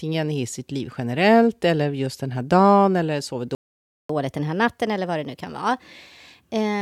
antingen i sitt liv generellt eller just den här dagen eller sover dåligt den här natten eller vad det nu kan vara. Eh,